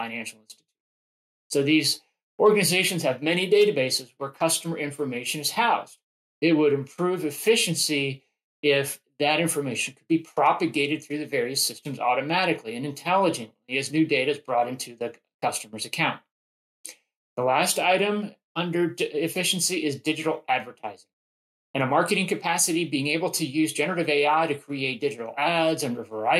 financial institution. So these organizations have many databases where customer information is housed. It would improve efficiency if that information could be propagated through the various systems automatically and intelligently as new data is brought into the customer's account. The last item under efficiency is digital advertising. And a marketing capacity, being able to use generative AI to create digital ads under a variety